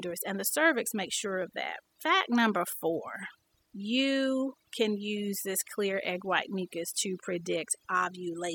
uterus and the cervix makes sure of that. Fact number 4 you can use this clear egg white mucus to predict ovulation.